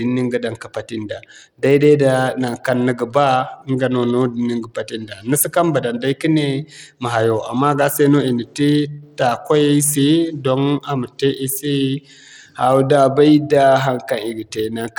din no ni ga daŋ ka pati nda dai-dai da naŋkaŋ ni ga ba ɲga no noodin no ni ga pati nda. Ni si kambe daŋ day kane ma hayo a ma ga se no i na te, taa kwayay se don a ma te i se haawu-daabay da haŋkaŋ i ga te naŋkaŋ